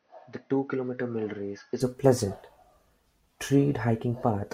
The two-kilometre millrace is a pleasant, treed hiking path